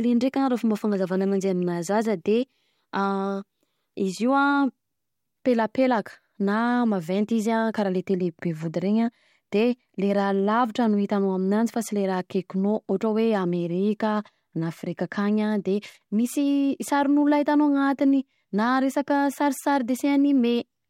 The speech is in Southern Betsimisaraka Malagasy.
ndreka raha fomba fanazavana anazy aminà zaza, de izy io an pelapelaka, na maventy izy an, karaha le télé be vody an, de le raha lavitra no hitanao aminanjy fa sy le raha akaikinao ohatra hoe: amerika, na afrika akany an, de misy sarin'olona hitanao anantiny, na resaka sarisary dessin animé.